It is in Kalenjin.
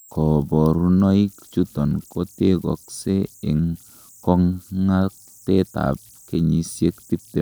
Koborunoik chuton kotekokse en kong'aktetab kenyisiek tiptem